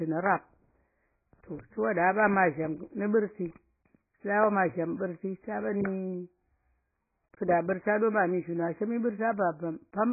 nu̱ rap to, to wa ɓa mɓa ma zham nu̱ mɓu̱rti, to nɓa ɓa ma zham mɓu̱rti taɓa nu̱m funɗa mɓu̱rta ɗa mɓami zu̱u̱ nang chem shi mɓu̱rtang ba bam, pam